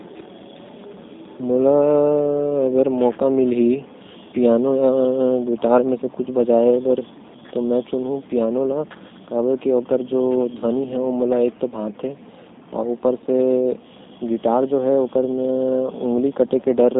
में पियानो सीखूं काबर की मोके ओकर धुन ज्यादा अच्छा लगेल। गिटार में उंगली कटे के भी डर